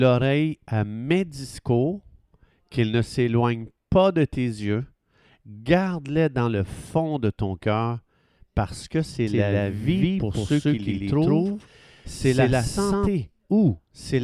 l'oreille à mes discours, qu'ils ne s'éloignent pas de tes yeux, garde-les dans le fond de ton cœur, parce que c'est la vie pour ceux qui les trouvent, c'est la santé ou c'est